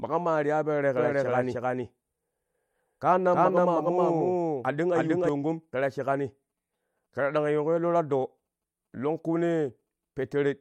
maƙo ma riya po tere ke ta sheƙani kaanan maƙo maa moo a ɗoo an yiu toomgom ke ta ɗang yo ƙoi lo ra doo longkunee po tere